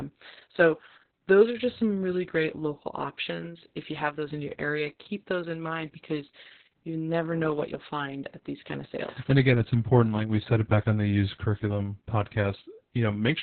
them so those are just some really great local options if you have those in your area keep those in mind because you never know what you'll find at these kind of sales. And again, it's important, like we said it back on the used curriculum podcast, you know, make